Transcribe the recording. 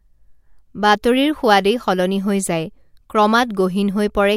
বাতৰিৰ সোৱাদেই সলনি হৈ যায় ক্ৰমাৎ গহীন হৈ পৰে